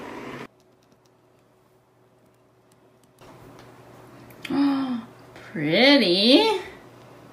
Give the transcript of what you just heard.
Oh, pretty.